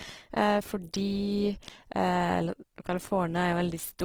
Fordi lo California er jo veldig